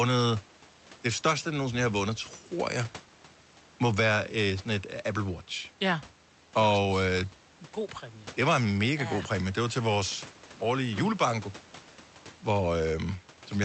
vundet... Det største, nogensinde jeg har vundet, tror jeg, må være øh, sådan et øh, Apple Watch. Ja. Og... Øh, en god præmie. Det var en mega ja. god præmie. Det var til vores årlige julebanko, hvor... Øh, som vi